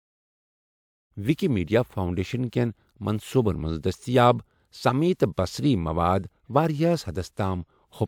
پیٖڈیا تہٕ دیٖگر Wikimedia foundation کیٚن منصوٗبَن منز دٔستیاب سمعی تہٕ بصری مواد واریاہس حَدس تام